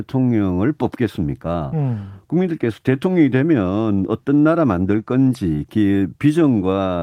대통령을 뽑겠습니까? 음. 국민들께서 대통령이 되면 어떤 나라 만들 건지 비전과